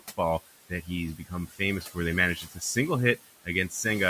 forkball that he's become famous for. They managed just a single hit against Senga,